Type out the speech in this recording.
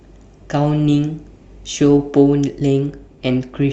Gao Ning Seow Poh Leng and